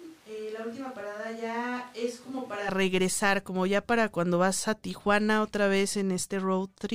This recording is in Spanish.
eh, la última parada ya es como para regresar, como ya para cuando vas a Tijuana otra vez en este road